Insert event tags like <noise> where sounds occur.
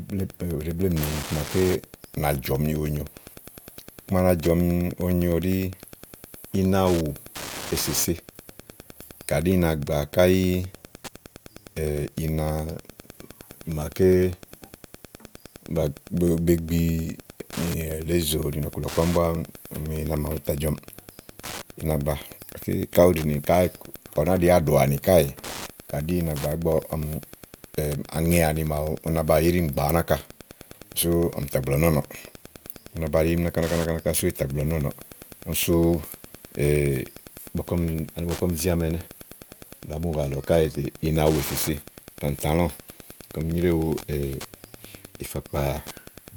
bù ɖe blèemì iku màa na jɔmi onyo. Iku màa na jɔ̀mi onyo ɖí, ina áwù, èsèse nàányiku kà ɖi ina gbàa kàɖi ina màa bèé gbi ni lèésì nì ábua bùà káɖi kini, màawu tà jɔ̀ɔmiì. Kayi ú nà ɖi áàɖo áni káèè kàɖì ina gbàa. <hesitation> ígbɔ ɔmi aŋe áni màawu una baàyu íɖimi ɖɛ́ɛ́ u na baàyu íɖimi gbàa nàka úni sú ɔ̀mì tà gblɔ̀ nɔ́ɔ̀nɔɔ̀. Úni sú <hesitation> ígbɔké ɔmi zi ámi ɛnɛ́ɛ̀ nàámɔ̀nɔ ètè ina uwo èsèse nì pàntàlɔ̃ɔ̀, ɔmi nyréwu ìfàkpà